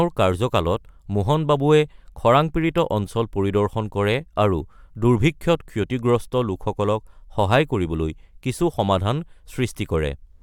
কাৰ্যকালত মোহন বাবুয়ে খৰাং পীড়িত অঞ্চল পৰিদৰ্শন কৰে আৰু দুৰ্ভিক্ষত ক্ষতিগ্ৰস্ত লোকসকলক সহায় কৰিবলৈ কিছু সমাধান সৃষ্টি কৰে।